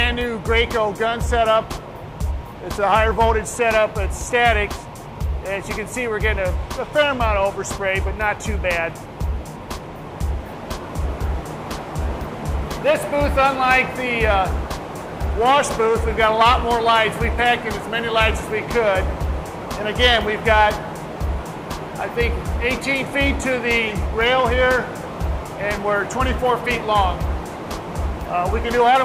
new Graco gun setup. It's a higher voltage setup, it's static. As you can see, we're getting a, a fair amount of overspray, but not too bad. This booth, unlike the uh, wash booth, we've got a lot more lights. We packed in as many lights as we could. And again, we've got, I think, 18 feet to the rail here, and we're 24 feet long. Uh, we can do